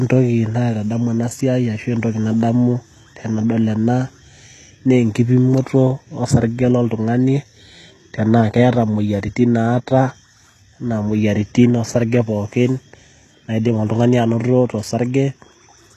ena naa ekipimoto osarge lontung'ani ,tenaa keeta imoyiaritin naata enaa ino sarge